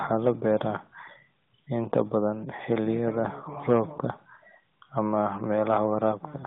Waxaa la beeraa inta badan xilliyada roobka ama meelaha waraabka